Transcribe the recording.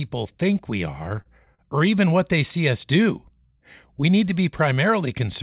people think we are or even what they see us do. We need to be primarily concerned